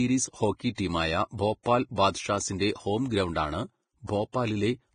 series hockey ടീമായ ഭോപ്പാൽ ബാദ്ഷാസിന്റെ home ഗ്രൗണ്ടാണ് ഭോപ്പാലിലെ